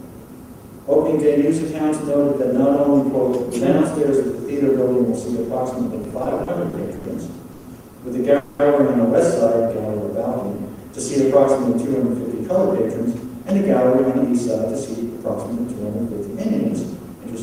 Opening day news accounts noted that not only, quote, the downstairs of the theater building will seat approximately 500 patrons, with the gallery on the west side, gallery balcony, to seat approximately 250 colored patrons, and a gallery on the east side to seat approximately 250 Indians. that